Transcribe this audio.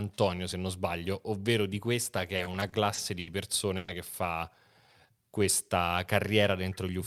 Antonio se non sbaglio, ovvero di questa che è una classe di persone che fa questa carriera dentro gli